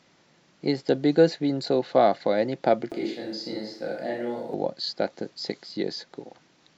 is the biggest win so far for any publication since the annual awards started six years ago